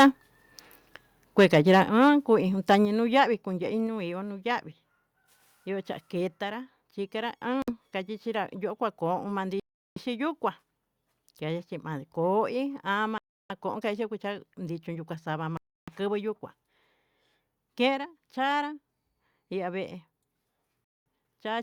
kué kanyenra uun kui tañiño nuu yavii kundei ño'o nóvii yuu chaketanrá chanra o'on kayii chinrá yo'o kua koma'a ndixhi yuu kuá yaya chima'a koí amakonka yuku chá ndiko xuu maxava kanchenguó yuu kua kenrá chanrá ya'a vee